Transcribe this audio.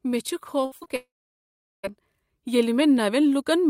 مےٚ چُھ خوفک ییٚلِہ مےٚ نوین لوٗکن